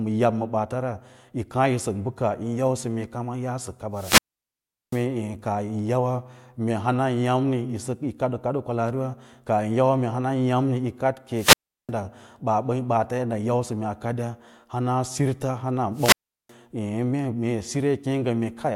kuma yab ma ɓaata ra yi kaã yí sək bə kaah tín yausə mee kama yaa sək kaɓara, kemei əə̃ kaah yin yauwa mee hananyâmni yi sək yi kaɗ kaɗ kwalaari wa kaah yin yau mee hana yâmni, yi kad yadda ba baata bən ausə mee a kadya hana sirta hana ye mee sira yi keẽ ngən mee kaiya